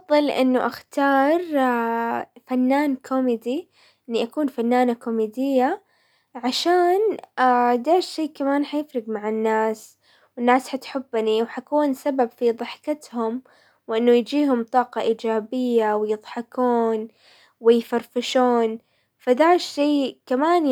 افضل انه اختار فنان كوميديز اني اكون فنانة كوميدية عشان دا الشي كمان حيفرق مع الناس، والناس حتحبني وحكون سبب في ضحكتهم وانه يجيهم طاقة ايجابية ويضحكون ويفرفشون، فدا الشي كمان